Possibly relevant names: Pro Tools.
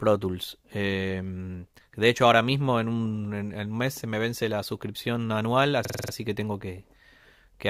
Pro Tools. Eh, de hecho, ahora mismo en un, en- en un mes se me vence la suscripción anual, así que tengo que, que